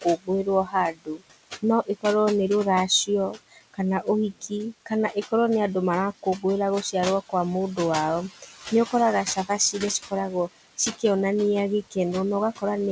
ũrakũngũĩrwo handũ, no ĩkorwo nĩ rũracio, kana ũhiki, kana ĩkorwo nĩ andũ marakũngũĩra gũciarwo kwa mũndũ wao. Nĩũkoraga cabaci nĩcikoragwo cikĩonania gĩkeno, na ũgakora